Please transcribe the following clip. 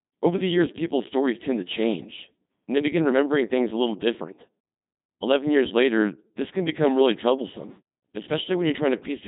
Over the years, people's stories tend to change, and they begin remembering things a little different. 11 years later, this can become really troublesome, especially when you're trying to piece